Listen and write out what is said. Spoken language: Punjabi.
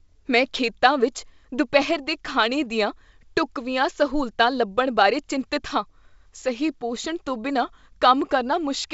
ਮੈਂ ਖੇਤਾਂ ਵਿੱਚ ਦੁਪਹਿਰ ਦੇ ਖਾਣੇ ਦੀਆਂ ਢੁੱਕਵੀਆਂ ਸਹੂਲਤਾਂ ਲੱਭਣ ਬਾਰੇ ਚਿੰਤਤ ਹਾਂ। ਸਹੀ ਪੋਸ਼ਣ ਤੋਂ ਬਿਨਾਂ ਕੰਮ ਕਰਨਾ ਮੁਸ਼ਕਲ